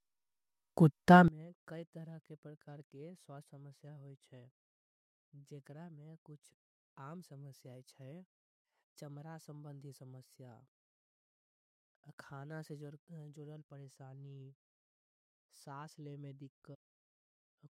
कुत्ता में कई परकार के समस्या होई छे। जेकरा में कुछ समस्या चमरा के समस्या। सांस लेंबे में दिक्कत खाना से जुडल। परेशानी